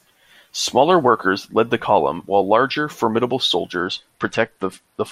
Smaller workers lead the column, while larger, formidable soldiers protect the